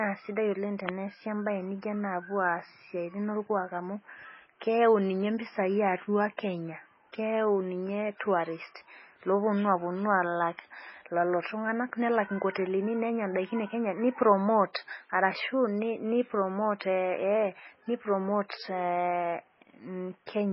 naa sidai oleng teneesi embae naijo ena. aapuo aas isiatin orkuaak, amu keyau ninye mpisai atua kenya. keyau ninye tourist loopuonu aapuo aalak lelo tunganak. nelak nkotelini. nenya daikin e Kenya.ni promote arashu, ni promote Kenya.